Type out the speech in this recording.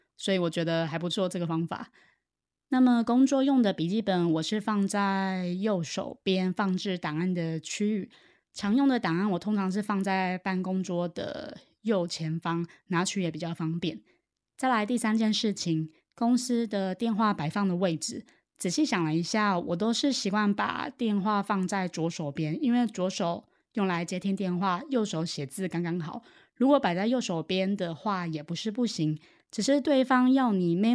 所以我觉得还不错这个方法。那么工作用的笔记本，我是放在右手边放置档案的区域。常用的档案，我通常是放在办公桌的右前方，拿取也比较方便。再来第三件事情，公司的电话摆放的位置，仔细想了一下，我都是习惯把电话放在左手边，因为左手用来接听电话，右手写字刚刚好。如果摆在右手边的话，也不是不行。只是对方要你